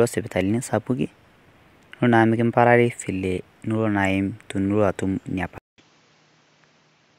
eloo sipitalini sapuki niloo naa mikiparari file niloo naa aiim tunuo atum nia mpalai.